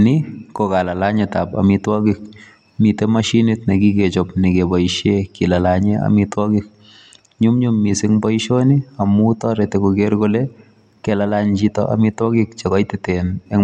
Ni ko kalalanyetab amitwogik. Mitei mashinit ne kikechop, nekeboisie kilalanye amitwogk. Nyum nyum missing boisoni, amu toreti koker kole, kelalany chito amitwogik che kaititen eng'